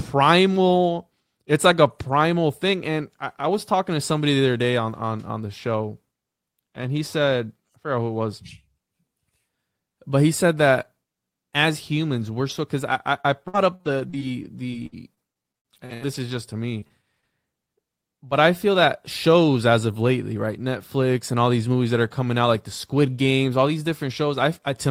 primal it's like a primal thing and I, I, was talking to somebody the other day on on on the show and he said i forgot who it was but he said that as humans we're so because I, I brought up the the the and this is just to me but I feel that shows as of lately, right? Netflix and all these movies that are coming out, like the Squid Games, all these different shows. I, I to